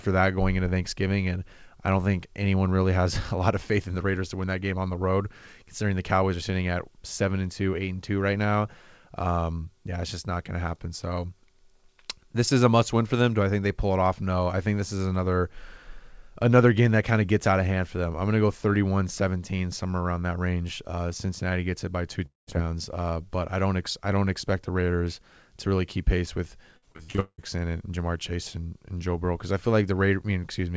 after that going into Thanksgiving. And I don't think anyone really has a lot of faith in the Raiders to win that game on the road, considering the Cowboys are sitting at seven and two, eight and two right now. Um, yeah, it's just not going to happen. So this is a must win for them. Do I think they pull it off? No. I think this is another another game that kind of gets out of hand for them. I'm going to go 31 17, somewhere around that range. Uh, Cincinnati gets it by two touchdowns, uh, but I don't ex- I don't expect the Raiders to really keep pace with with Joe Mixon and Ja'Marr Chase and, and Joe Burrow because I feel like the Raiders, I mean, excuse